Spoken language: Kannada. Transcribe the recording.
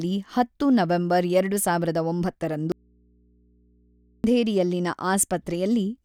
ಹತ್ತು ನವೆಂಬರ್ ಎರಡು ಸಾವಿರದ ಒಂಬತ್ತ ರಂದು ಅಂಧೇರಿಯಲ್ಲಿನ ಆಸ್ಪತ್ರೆಯಲ್ಲಿ